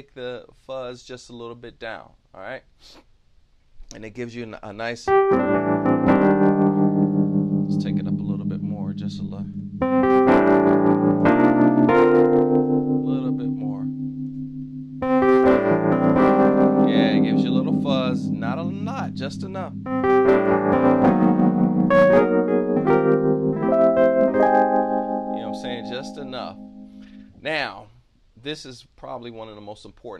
the fuzz just a little bit down, all right? And it gives you a nice. Let's take it up a little bit more, just a little. not a lot, just enough. You know what I'm saying? Just enough. Now, this is probably one of the most important